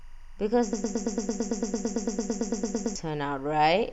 because turn out right